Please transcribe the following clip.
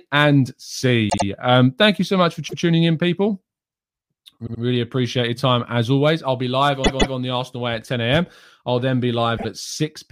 and see. Um, thank you so much for tuning in, people. Really appreciate your time as always. I'll be live on the Arsenal Way at 10 a.m. I'll then be live at 6